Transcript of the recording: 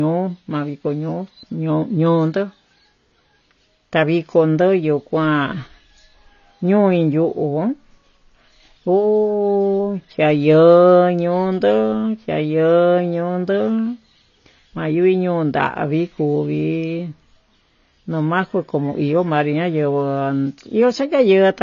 ño'o ma'a viko ño'o ñondó taviko ñondo kuán, ñuin yuu kuu chayo'o yondó chaño'o yondó mayuin yon ndavii kuu kui no ajo ño'o yavii yo'o xatanyenguo no